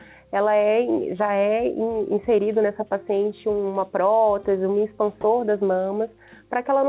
ela é, já é inserido nessa paciente uma prótese, um expansor das mamas, para que ela não